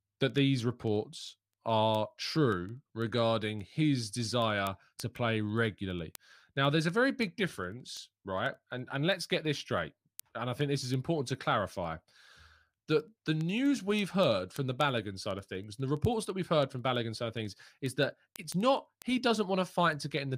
that these reports are true regarding his desire to play regularly. Now, there's a very big difference, right? And and let's get this straight and I think this is important to clarify that the news we've heard from the Balogun side of things, and the reports that we've heard from Balogun side of things, is that it's not he doesn't want to fight to get in the